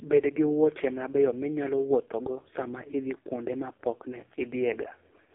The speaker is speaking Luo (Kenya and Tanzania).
Bed gi wuoche mabeyo minyalo wuothogo sama idhi kuonde ma pok ne idhiyega.